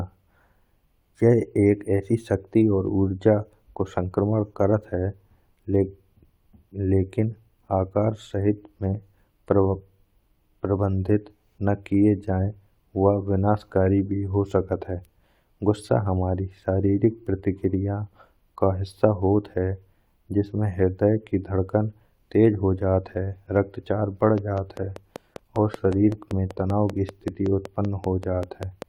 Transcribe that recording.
के एक ऐसी शक्ति और ऊर्जा को संक्रमण करत है। लेकिन आकर सहित में प्रबंधित न किए जाए वा विनाशकारी भी हो सकत है। गुस्सा हमारी शारीरिक प्रतिक्रिया का हिस्सा होत है। जिससे हृदय की धड़कन तेज हो जात है, रक्तचाप बढ़ जात है और शरीर में तनाव की स्थिति उत्पन्न हो जात है।